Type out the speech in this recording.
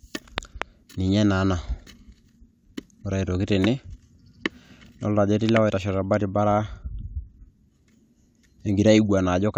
ninye naa ena. ore aitoki tene, idoolta ajo ketii ilewa oitashe torbaribara. egira aainguana ajo